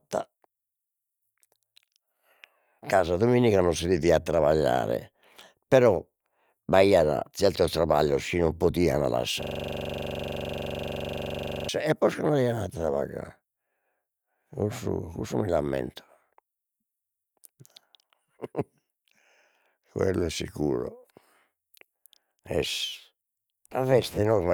fatta, ca sa dominiga non si deviat trabagliare, però b'aiat zertos trabaglios chi non podian lassare, missa, e posca andaian a trabagliare, cussu mi l'ammento quello è sicuro, sa festa inoghe